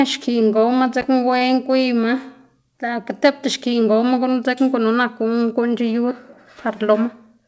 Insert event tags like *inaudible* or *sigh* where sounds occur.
xkiꞌn gowma dzekna wen gwiyma lëꞌkga tipta xkiꞌn gowma gunu dzekna gunu nak guꞌn guꞌnnc̲h̲e yud *noise* par loma. *noise*